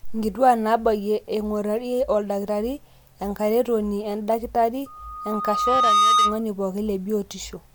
inkutuaak naabayie eing'urayie oldakitari, enkaretoni endakitari, enkashorani, oltung'ani pooki le biotishu.